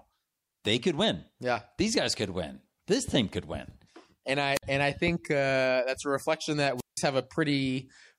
they could win. Yeah. These guys could win. This team could win. And I, and I think, uh, that's a reflection that just have a pretty,